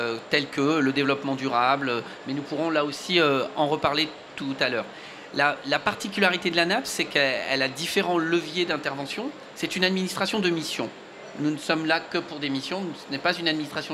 tels que le développement durable, mais nous pourrons là aussi euh, en reparler tout à l'heure. La, particularité de la NAP, c'est qu'elle a différents leviers d'intervention. C'est une administration de mission. Nous ne sommes là que pour des missions. Ce n'est pas une administration